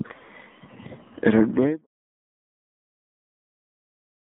etaduaeibale emponaroto ooltung'anak teina